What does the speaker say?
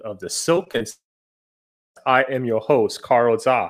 of the Silk and I am your host, Carl Za.